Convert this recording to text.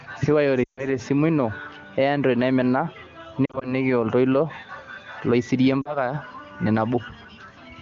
riwai olkilikuai tesimu ino e android naimina niponiki oltoilo loisirie mpaka iip nabo